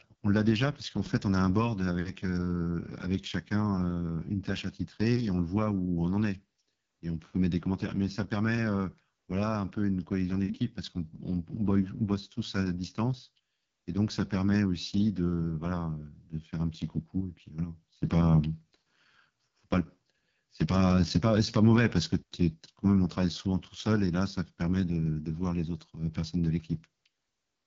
on l'a déjà, puisqu'en fait, on a un board avec, euh, avec chacun euh, une tâche attitrée et on le voit où on en est. Et on peut mettre des commentaires. Mais ça permet, euh, voilà, un peu une cohésion d'équipe parce qu'on on- on bo- on bosse tous à distance. Et donc, ça permet aussi de, voilà, de faire un petit coucou. Et puis, voilà, c'est pas, faut pas le c'est pas c'est pas c'est pas mauvais parce que t'es quand même on travaille souvent tout seul et là ça permet de, de voir les autres euh, personnes de l'équipe.